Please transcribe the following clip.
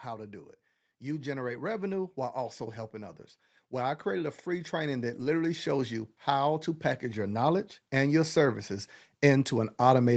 how to do it? You generate revenue while also helping others. Well, I created a free training that literally shows you how to package your knowledge and your services into an automated